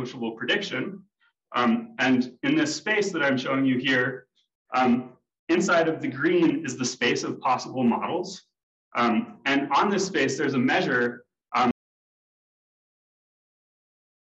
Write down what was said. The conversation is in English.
distinguishable prediction. Um, and in this space that I'm showing you here, um, inside of the green is the space of possible models. Um, and on this space, there's a measure um,